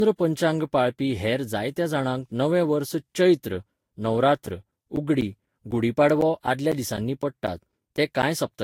पंचांग पाळपी हेर जायत्या जाणांक नवें वर्स चैत्र, नवरात्र, उगडी, गुडी पाडवो आदल्या दिसांनी पडटात, ते कांय सप्तकां